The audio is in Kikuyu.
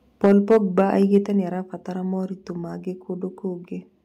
Paul Pogba oigĩte nĩarabatara moritũ mangĩ kũndũ kũngĩ